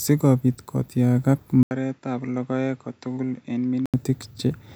si kobiit kotyagat mbareetap logoek kotugul eng' minutik che